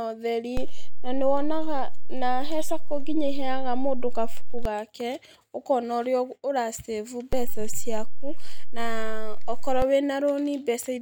notheri, na nĩwonaga na gwĩ SACCO nginya iheaga mũndũ gabuku gake, ũkona ũrĩa ũra save mbeca ciaku, na okorwo wĩna rũni mbeca